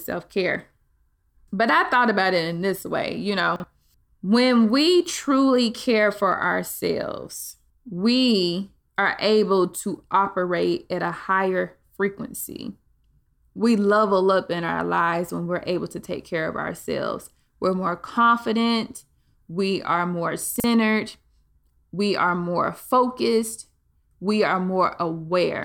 self care? But I thought about it in this way you know, when we truly care for ourselves, we are able to operate at a higher frequency. We level up in our lives when we're able to take care of ourselves. We're more confident, we are more centered, we are more focused, we are more aware.